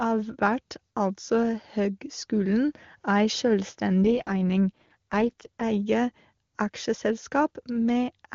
av vert altså høgskulen ei sjølvstendig eining, eit eige aksjeselskap med